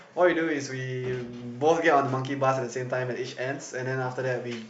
what we do is we both get on the monkey bar at the same time at each ends and then after that we